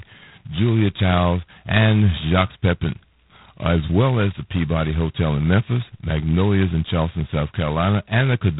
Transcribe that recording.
Julia Childs, and Jacques Pepin, as well as the Peabody Hotel in Memphis, Magnolias in Charleston, South Carolina, and the